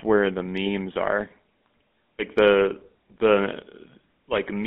where the memes are, like the the like